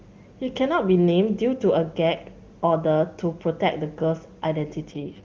he cannot be named due to a gag order to protect the girl's identity